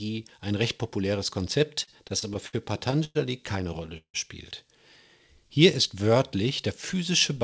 ein recht populäres Konzept, das aber für Patanjali keine Rolle spielt. Hier ist wörtlich der physische